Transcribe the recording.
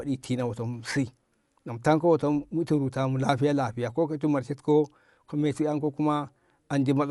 wo'oto so babaɗi si na mu tanko wo'oto mu mu itu rutamu lahiya- lahiya ko ka itu marshenko ka metu andi matsala